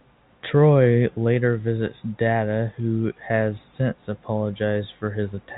Troi later visits Data, who has since apologized for his